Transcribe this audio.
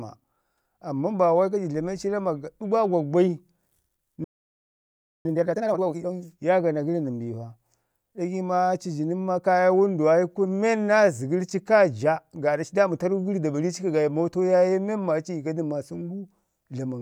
amman ba wai ka jəbu dlame ci nama ɗəgwagwag bei, nən da yarrda to naa rama ɗəgwaagwag ii ɗak yaagana gəri nən bi pa. ɗgai maa aci ii nən maa kaa ye wənduma kun men naa zəgər ci koa ja, gaaɗa ari daami tarru gəri da bari cika gaayi moto yaye men maa aci iko du maa sən gu dlamən